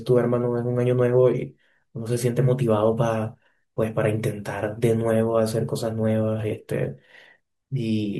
tú, hermano, es un año nuevo y uno se siente motivado para, pues, para intentar de nuevo hacer cosas nuevas, este y